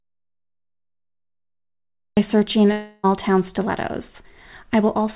read by searching Town Stilettos. I will also